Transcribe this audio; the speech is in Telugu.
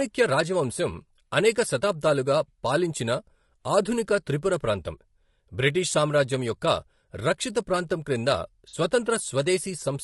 మాణిక్య రాజవంశం అనేక శతాబ్దాలుగా పాలించిన ఆధునిక త్రిపుర ప్రాంతం, బ్రిటిష్ సామ్రాజ్యం యొక్క రక్షిత ప్రాంతం క్రింద స్వతంత్ర స్వదేశీ